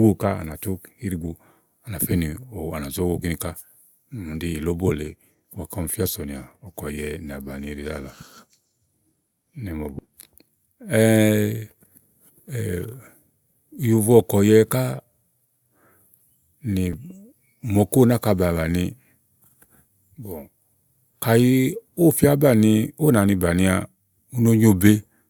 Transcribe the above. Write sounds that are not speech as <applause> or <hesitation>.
wo ká à nàtú íɖigbo à nà tu fè nì òwò, à nà zó wo kíni ká úni ɖí ìlóbó lèe. íkuma ɔmi fíà sònìà ɔ̀kɔ̀yɛ nàbàni íɖi ɖáàlɔ. Nèémɔ̀bù <hesitation> ìyòvo ɔ̀kɔ̀yɛ ká ni moko ówo náka ba bàni <noise> kàyi ówò fíá banìi ówò nàanibània, u no nyoòbe,